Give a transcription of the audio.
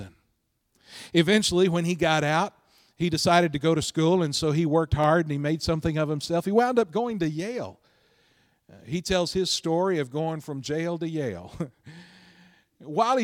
Eventually, when he got out, he decided to go to school, and so he worked hard and he made something of himself. He wound up going to Yale. Uh, he tells his story of going from jail to Yale. while